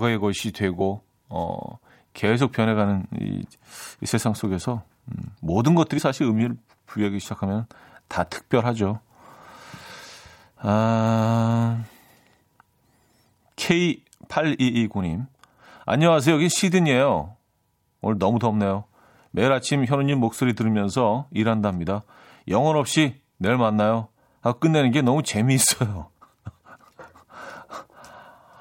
것이 되고, 어, 계속 변해가는 이, 이 세상 속에서 음, 모든 것들이 사실 의미를 부여하기 시작하면 다 특별하죠. 아, K8229님. 안녕하세요. 여기 시드니에요. 오늘 너무 덥네요. 매일 아침 현우님 목소리 들으면서 일한답니다. 영혼 없이 내일 만나요. 아, 끝내는 게 너무 재미있어요.